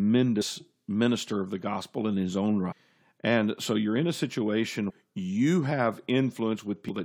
tremendous minister of the gospel in his own right. And so you're in a situation you have influence with people that